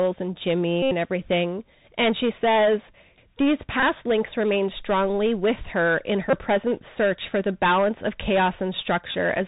and Jimmy and everything. And she says, These past links remain strongly with her in her present search for the balance of chaos and structure, as